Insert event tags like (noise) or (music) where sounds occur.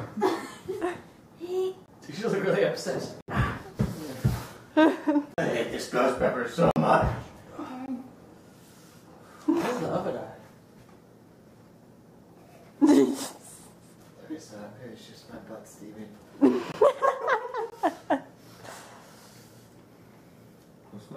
(laughs) she looked really upset. I hate this ghost pepper so much. It's just my butt, Steven. it's